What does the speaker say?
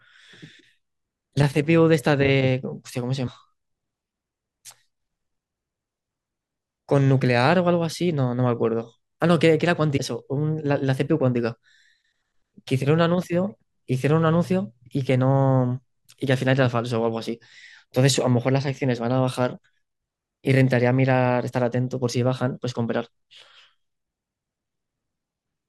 La CPU de esta de... Hostia, ¿cómo se llama? ¿Con nuclear o algo así? No, no me acuerdo. Ah, no, que, que era cuántica. Eso, un- la, la CPU cuántica. Que hicieron un anuncio, hicieron un anuncio y que no... Y que al final era falso o algo así. Entonces, a lo mejor las acciones van a bajar y rentaría mirar, estar atento por si bajan, pues comprar.